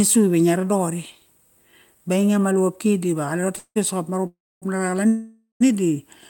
su ive ngia ran doqori. Bainge ama lavopki dive qale roqote soqop ma ruqup nara qalani di